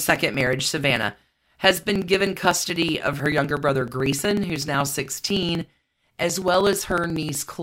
second marriage, Savannah has been given custody of her younger brother Grayson, who's now 16, as well as her niece